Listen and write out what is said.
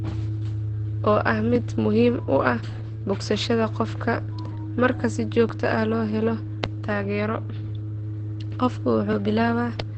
oo ah mid muhiim u ah bogsashada qofka. Marka si joogto ah loo helo taageero, qofka wuxuu bilaabaa